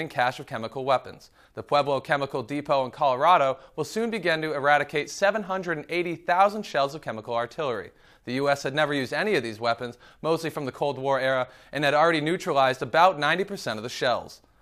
cache of chemical weapons. The Pueblo Chemical Depot in Colorado will soon begin to eradicate 780,000 shells of chemical artillery. The U.S. had never used any of these weapons, mostly from the Cold War era, and had already neutralized about 90% of the shells.